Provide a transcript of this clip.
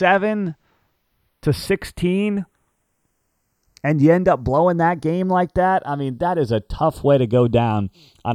to 16? and you end up blowing that game like that, I mean, that is a tough way to go down on